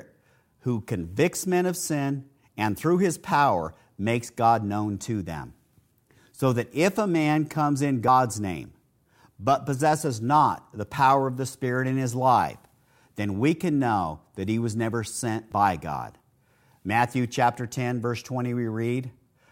who convicts men of sin and through his power makes God known to them. So that if a man comes in God's name, but possesses not the power of the Spirit in his life, then we can know that he was never sent by God. Matthew chapter 10, verse 20, we read,